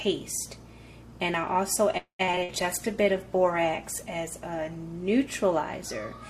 paste. And I also added just a bit of borax as a neutralizer.